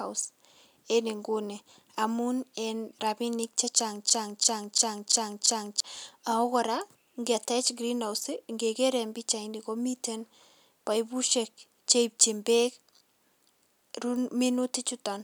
house en nguni amun en rabinik chechang' ako kora ngetech green house ingeker en pichaini komiten pipusiek cheipchin beek ru minutichuton